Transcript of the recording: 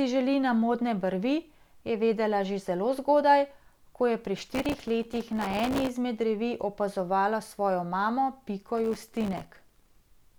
želi na modne brvi, je vedela že zelo zgodaj, ko je pri štirih letih na eni izmed revij opazovala svojo mamo Piko Justinek.